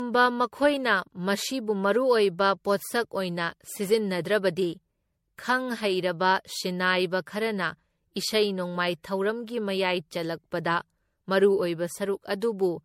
ꯃꯈꯣꯏꯅ ꯃꯁꯤꯕꯨ ꯃꯔꯨ ꯑꯣꯏꯕ ꯄꯣꯠꯁꯛ ꯑꯣꯏꯅ ꯁꯤꯖꯤꯟꯅꯗ꯭ꯔꯕꯗꯤ, ꯈꯪꯍꯩꯔꯕ ꯁꯤꯟꯅꯥꯏꯕ ꯈꯔꯅ ꯏꯁꯩ ꯅꯣꯡꯃꯥꯏ ꯊꯧꯔꯝꯒꯤ ꯃꯌꯥꯏ ꯆꯜꯂꯛꯄꯗ ꯃꯔꯨ ꯑꯣꯏꯕ ꯁꯔꯨꯛ ꯑꯗꯨꯕꯨ